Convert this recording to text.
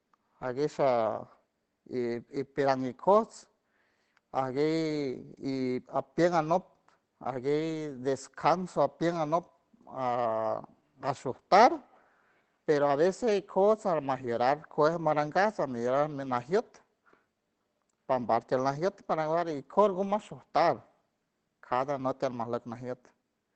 ajguey sha ipiran ikos ajguey y apien alnop ajguey descanso apien anop a shujtar pero a veces ikojts amajieras kuej marangas amiran najiet pambal tiel najiet parangar ikor gumash shustar cada nüt almajleck najiet